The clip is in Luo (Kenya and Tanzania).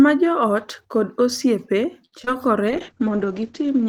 joot kod osiepe chokoree mondo gitim